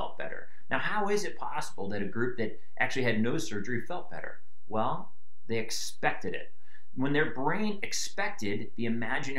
felt better. Now, how is it possible that a group that actually had no surgery felt better? Well, they expected it. When their brain expected the imaginary